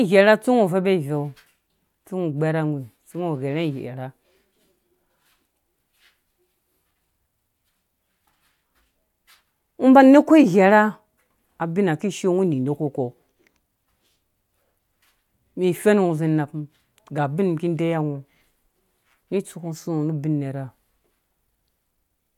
ighɛrha tsu ngɔ uvepo iveu tsu ngɔ gbɛrawhi tsu ngɔ ghɛrungɔ ghɛrha ngɔ ba nekukɔ ighɛrha abina kishoo ngɔ ninekukɔ mi fɛn ngɔ zĩ. napmum ga ubin mum ki deyiwa ngɔ ne tsukɔ su ngɔ nu bin nerha